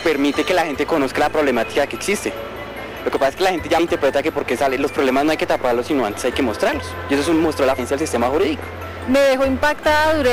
permite que la gente conozca la problemática que existe. Lo que pasa es que la gente ya malinterpreta que porque sale, los problemas no hay que taparlos, sino antes hay que mostrarlos. Y eso es un, mostró la falencia del sistema jurídico. Me dejó impactada, duré